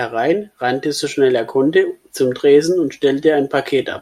herein, rannte so schnell er konnte zum Tresen und stellte ein Paket ab.